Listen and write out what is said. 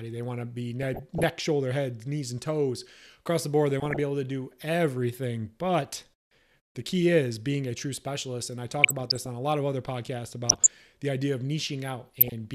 They want to be ne- neck, shoulder, head, knees, and toes across the board. They want to be able to do everything. But the key is being a true specialist. And I talk about this on a lot of other podcasts about the idea of niching out and